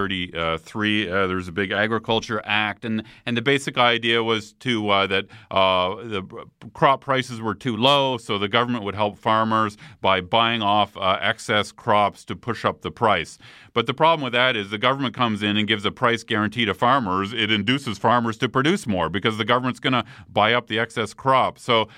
uh, there was a big agriculture act, and and the basic idea was to uh, that uh, the crop prices were too low, so the government would help farmers by buying off uh, excess crops to push up the price. But the problem with that is the government comes in and gives a price guarantee to farmers. It induces farmers to produce more because the government's going to buy up the excess crop. So